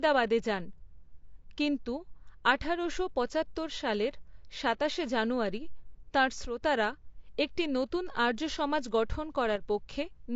আহমেদাবাদে যান। কিন্তু আঠারো শো পচাত্তর সালের সাতাশে জানুয়ারী তাঁর শ্রোতারা একটি নতুন আর্য সমাজ গঠন করার পক্ষে